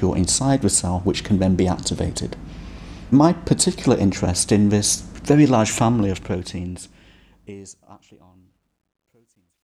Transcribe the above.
inside the cell, which can then be activated. My particular interest in this very large family of proteins is actually on proteins